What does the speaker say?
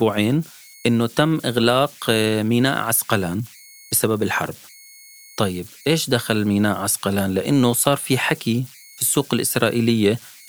أسبوعين أنه تم إغلاق آه، ميناء عسقلان بسبب الحرب طيب إيش دخل ميناء عسقلان لأنه صار في حكي في السوق الإسرائيلية